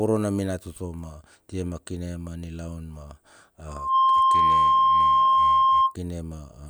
voro na minatoto ma, tia ma kine manilaun ma a a kine akine ma